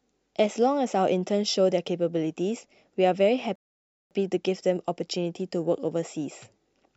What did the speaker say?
as long as our interns show their capabilities we are very happy to give them the opportunity to work overseas